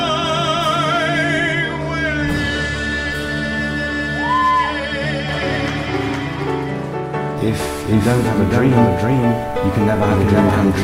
If you don't have a dream, you can never have a dream come